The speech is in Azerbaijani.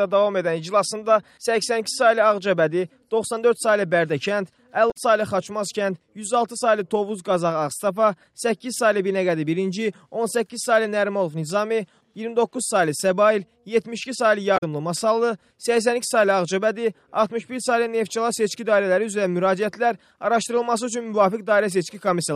davam edən iclasında 82 saylı Ağcabədi, 94 saylı Bərdəkənd, 56 saylı Xaçmaz kənd, 106 saylı Tovuz Qazaq Ağstafa, 8 saylı Binəqədi 1-ci, 18 saylı Nərimalov Nizami, 29 saylı Səbail, 72 saylı Yardımlı Masallı, 82 saylı Ağcabədi, 61 saylı Neftçala seçki dairələri üzrə müraciətlər araşdırılması üçün müvafiq dairə seçki komissiyalarına